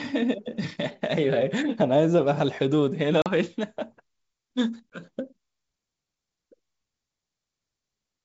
ايوه ايوه انا عايز ابقى على الحدود هنا وهنا